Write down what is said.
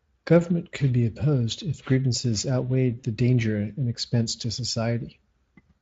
Government could be opposed if grievances outweighed the danger and expense to society.